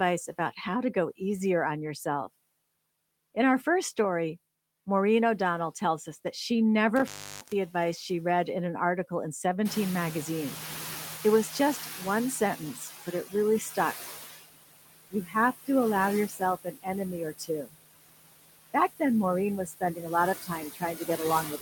advice about how to go easier on yourself. In our first story, Maureen O'Donnell tells us that she never the advice she read in an article in 17 magazine. It was just one sentence, but it really stuck. You have to allow yourself an enemy or two. Back then, Maureen was spending a lot of time trying to get along with